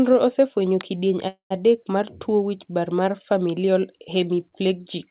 osefwenyo kidienje adek mar tuo wichbar mar familial hemiplegic